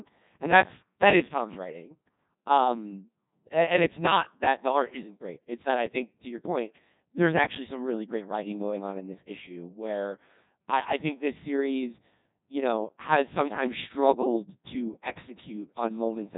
and that's that is Tom's writing. Um, and, and it's not that the art isn't great; it's that I think, to your point, there's actually some really great writing going on in this issue. Where I, I think this series, you know, has sometimes struggled to execute on moments